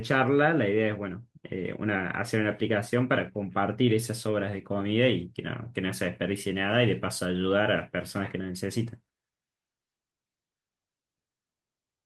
desecharla, la idea es, bueno, eh, una, hacer una aplicación para compartir esas obras de comida y que no, que no se desperdicie nada y de paso ayudar a las personas que lo necesitan.